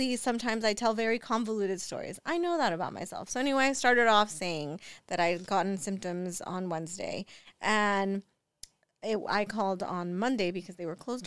sometimes I tell very convoluted stories. I know that about myself. So anyway, I started off saying that I had gotten symptoms on Wednesday, and it, I called on Monday because they were closed